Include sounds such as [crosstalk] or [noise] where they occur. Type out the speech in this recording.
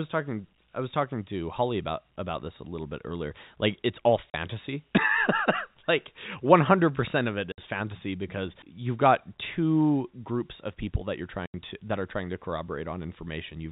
was talking I was talking to Holly about about this a little bit earlier. Like it's all fantasy. [laughs] [laughs] like 100% of it is fantasy because you've got two groups of people that you're trying to that are trying to corroborate on information you've